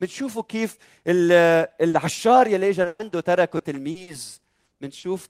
بنشوفه كيف العشار يلي اجى لعنده تركه تلميذ بنشوف